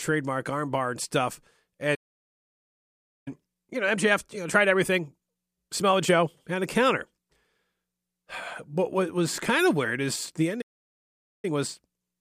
trademark armbar and stuff. And, you know, MJF, you know, tried everything. Samoa Joe had a counter. But what was kind of weird is the ending was